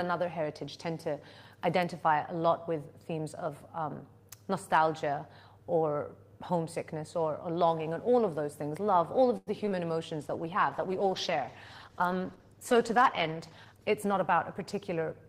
another heritage tend to identify a lot with themes of um, nostalgia or homesickness or, or, longing and all of those things, love, all of the human emotions that we have, that we all share. Um, so, to that end, it's not about a particular